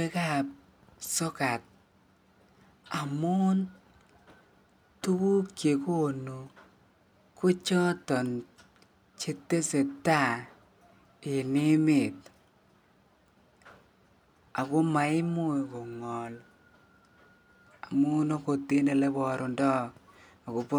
sokat amun tukuk chekonu ko choton cheteseta en emet akko maimuch kongol amun okot en eleborundo akobo